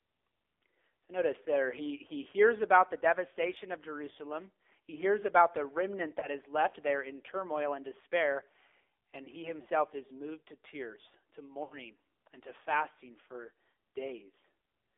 So notice there, he, he hears about the devastation of Jerusalem. He hears about the remnant is left there in turmoil and despair, and he himself is moved to tears, to mourning, and to fasting for days.